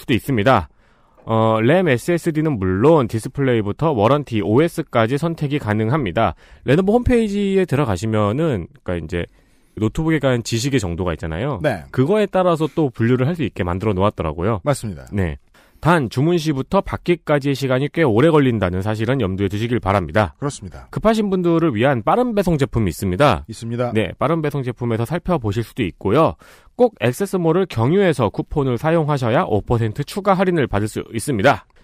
수도 있습니다. 어, 램 SSD는 물론 디스플레이부터 워런티 OS까지 선택이 가능합니다. 레노버 홈페이지에 들어가시면은 그니까 이제 노트북에 관한 지식의 정도가 있잖아요. 네. 그거에 따라서 또 분류를 할 수 있게 만들어 놓았더라고요. 맞습니다. 네. 단 주문 시부터 받기까지의 시간이 꽤 오래 걸린다는 사실은 염두에 두시길 바랍니다. 그렇습니다. 급하신 분들을 위한 빠른 배송 제품이 있습니다. 있습니다. 네, 빠른 배송 제품에서 살펴보실 수도 있고요. 꼭 액세스몰을 경유해서 쿠폰을 사용하셔야 5% 추가 할인을 받을 수 있습니다.